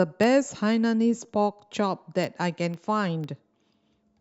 the best Hainanese Pork Chop that I can find